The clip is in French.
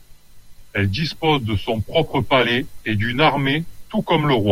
Elle dispose de son propre palais et d'une armée, tout comme le roi.